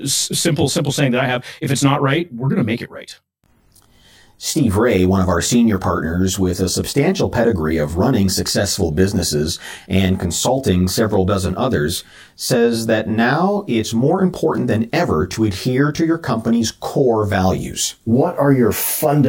simple, simple saying that I have. If it's not right, we're going to make it right. Steve Ray, one of our senior partners with a substantial pedigree of running successful businesses and consulting several dozen others, says that now it's more important than ever to adhere to your company's core values. What are your fundamental